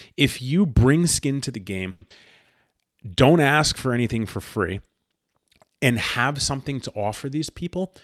if you bring skin to the game don't ask for anything for free and have something to offer these people